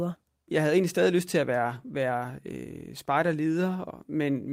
jeg havde egentlig stadig lyst til at være, være øh, spejderleder, men,